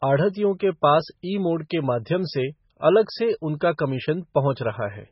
आढ़तियों के पास ई मोड के माध्यम से अलग से उनका कमीशन पहुंच रहा है।